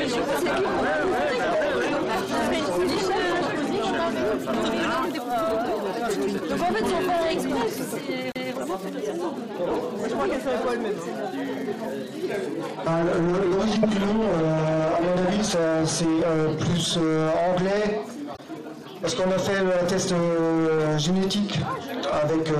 Donc en fait, Je crois même L'origine du nom, euh, à mon avis, c'est euh, plus euh, anglais. Parce qu'on a fait un test génétique avec